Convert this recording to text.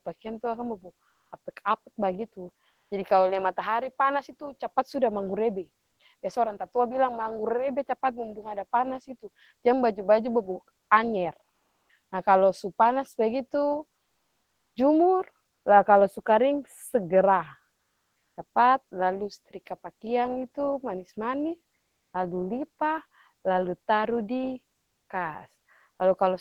pakiang tuh akang bobo apek-apek bagitu. Jadi kalu lia matahari panas itu capat suda manggurebe, biasa orang tatua bilang manggurebe capat mumpung ada panas itu jang baju-baju bobo anyer. Nah kalu su panas bagitu jumur la kalu su karing segera, capat lalu strika pakiang itu manis-manis, lalu lipa, lalu taru di kas. Lalu kalu